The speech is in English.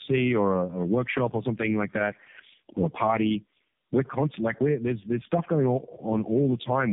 MMC or a, or a workshop or something like that, or a party we're constant like we're there's there's stuff going on all the time